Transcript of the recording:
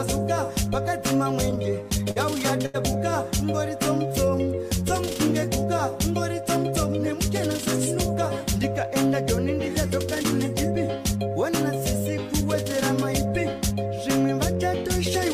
masuka vakatima mwenje yauya dabuka ngori tsomutsomu tsomu kunge guka ngori tsomutsomu nemuchena zvasinuka ndikaenda joni ndichadzoka ndine